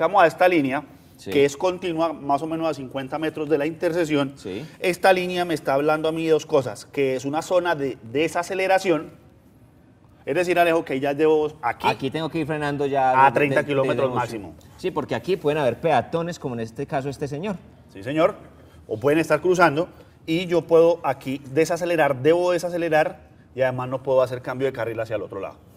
a esta línea, que es continua, más o menos a 50 metros de la intersección, esta línea me está hablando a mí dos cosas, que es una zona de desaceleración. Es decir, Alejo, que ya llevo aquí. Aquí tengo que ir frenando ya. A 30 kilómetros máximo. Sí, porque aquí pueden haber peatones, como en este caso este señor. Sí, señor. O pueden estar cruzando y yo puedo aquí desacelerar, debo desacelerar y además no puedo hacer cambio de carril hacia el otro lado.